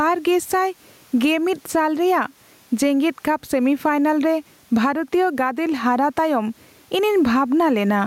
᱒᱐᱑᱑ ᱥᱟᱞ ᱨᱮᱭᱟᱜ ᱡᱮᱜᱮᱫ ᱠᱟᱯ ᱥᱮᱢᱤᱯᱷᱟᱭᱱᱮᱞ ᱨᱮ ᱵᱷᱟᱨᱚᱛᱤᱭᱚ ᱜᱟᱫᱮᱞ ᱦᱟᱨᱟᱣ ᱛᱟᱭᱚᱢ ᱤᱧᱤᱧ ᱵᱷᱟᱵᱽᱱᱟ ᱞᱮᱱᱟ